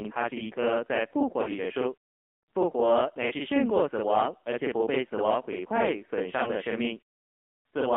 它是一棵在复活的树。复活乃是胜过死亡，而且不被死亡毁坏损伤的生命。死亡